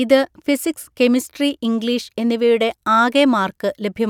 ഇത് physics chemistry English എന്നിവയുടെ ആകെ മാർക്ക് ലഭ്യമാക്കും.